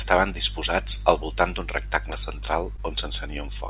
estaven disposats al voltant d'un rectangle central on s'encenia un